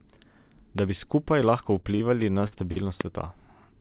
Da bi skupaj lahko vplivali na stabilnost sveta.